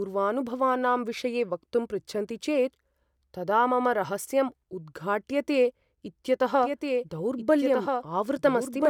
पूर्वानुभवानाम् विषये वक्तुं पृच्छन्ति चेत् तदा मम रहस्यम् उद्घाट्यते इत्यतः दौर्बल्यम् आवृतमस्ति मम